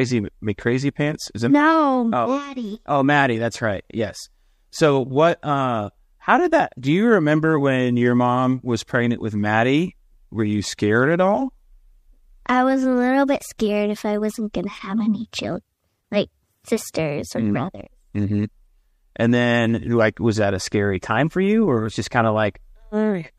Crazy crazy Pants. Is it? No, oh. Maddie. Oh, Maddie. That's right. Yes. So what? Uh, how did that? Do you remember when your mom was pregnant with Maddie? Were you scared at all? I was a little bit scared if I wasn't going to have any children, like sisters or mm-hmm. brothers. Mm-hmm. And then, like, was that a scary time for you, or was just kind of like